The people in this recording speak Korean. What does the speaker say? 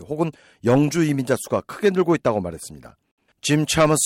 혹은 영주 이민자 수가 크게 늘고 있다고 말했습니다. 짐 차머스